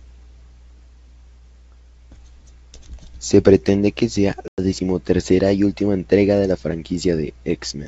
Se pretende que sea la decimotercera y última entrega de la franquicia de "X-Men".